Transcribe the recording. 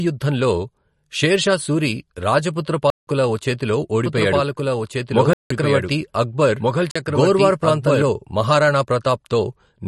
యుద్ధంలో షేర్షా సూరి రాజపుత్ర పాలకుల చేతిలో ఓడిపోయాడు, మొఘల్ చక్రవర్తి అక్బర్ గోర్వార్ ప్రాంతంలో మహారాణా ప్రతాప్తో